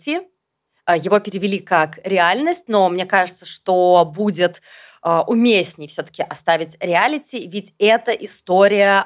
А, его перевели как «Реальность», но мне кажется, что будет а, уместней все-таки оставить реалити, ведь это история